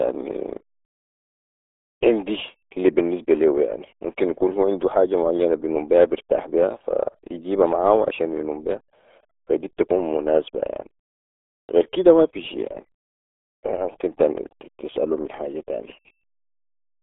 عندي بي النسبة ليو يعني ممكن يكون هو عندو حاجه معينه بنوم بيها برتاح بيها ف يجيبا معاو عشان ينوم بيها برتاح بيها ف دي بتكون مناسبة غير كده مافي شئ يعني ماممكن تاني تسالو من حاجه تاني